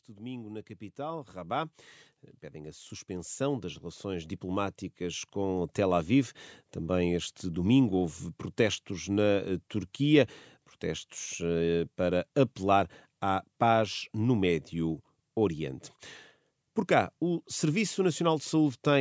este domingo na capital, Rabat. Pedem a suspensão das relações diplomáticas com Tel Aviv. Também este domingo houve protestos na Turquia protestos eh, para apelar à paz no Médio Oriente. Por cá, o Serviço Nacional de Saúde tem